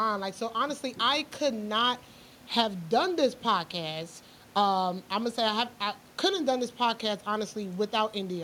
Like, so honestly, I could not have done this podcast. Um, I'm gonna say I have I couldn't done this podcast honestly without India.